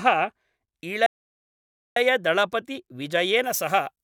इळय दळपति विजयेन सह अधिकानि